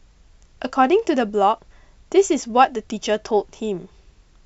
according to the blog this is what the teacher told him